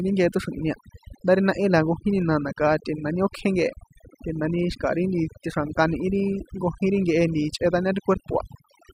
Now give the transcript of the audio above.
ti nkehe tóxríhi̱ni a nda ri nahi la nkojini na na̱ka tꞌe̱nani ókje nkehe tꞌe̱nani xikaha ri nti tjexra̱nka ni̱hi ri nkojin ri nkehe nti chꞌe dañar ti cuerpo a